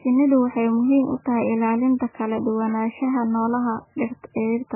Shinnidu waxay muhiim u tahay ilaalinta kala duwanaanshaha noolaha ee dhirta.